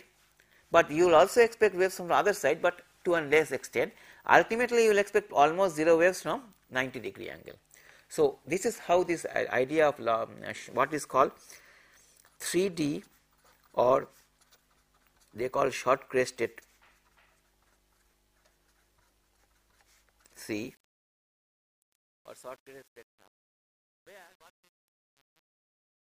but you will also expect waves from the other side, but to a less extent. Ultimately, you will expect almost 0 waves from 90 degree angle. So, this is how this idea of law, um, uh, what is called 3D or they call short crested sea or short crested spectrum where what they do is that what we assume is